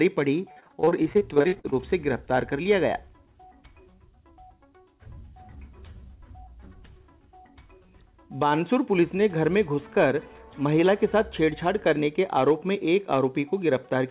पड़ी और इसे त्वरित रूप से गिरफ्तार कर लिया गया बानसुर पुलिस ने घर में घुसकर महिला के साथ छेड़छाड़ करने के आरोप में एक आरोपी को गिरफ्तार